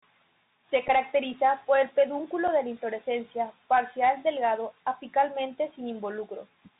Se caracteriza por el pedúnculo de la inflorescencia parcial delgado apicalmente, sin involucro.